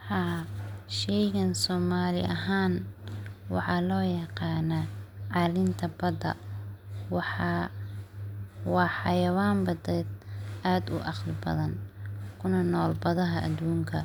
Haa shegkan soma ahan waxa loyaqana calinta bada, wa hawayan badad ad uqali badan kuna nol badaha adunka